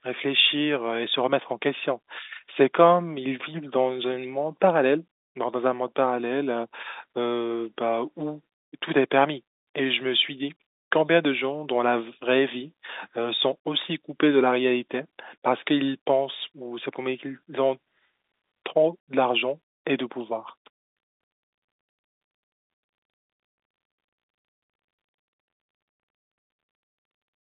réfléchir euh, et se remettre en question. C'est comme ils vivent dans un monde parallèle, dans dans un monde parallèle euh, euh, bah, où tout est permis. Et je me suis dit, combien de gens dans la vraie vie euh, sont aussi coupés de la réalité parce qu'ils pensent ou c'est pour qu'ils ont trop d'argent et de pouvoir.